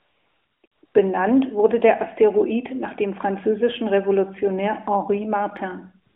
Benannt wurde der Asteroid nach dem französischen Revolutionär Henri Martin.